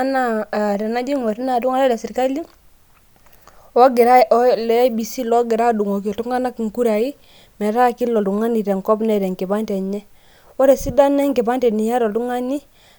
naa aah tanajaingur naa ltunganak le serkali ogira ee leiebc logira adungoki ltunganak inkurai, metaa kila oltungani neeta enkipande enye. Ore eisidano enkipande teniata oltungani